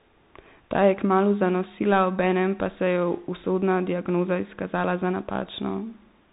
Ta je kmalu zanosila, obenem pa se je usodna diagnoza izkazala za napačno.